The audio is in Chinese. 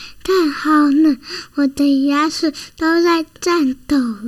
但好冷，我的牙齿都在颤抖